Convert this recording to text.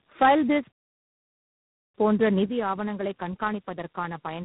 FileThis போன்ற நிதி ஆவணங்களைக் கண்காணிப்பதற்கான